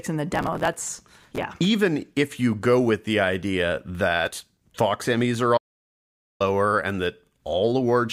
in the demo. That's, yeah. Even if you go with the idea that Fox Emmys are lower and that all award